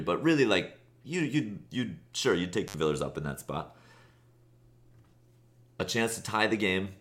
but really like you, you'd, you sure you'd take DeVillers up in that spot. A chance to tie the game.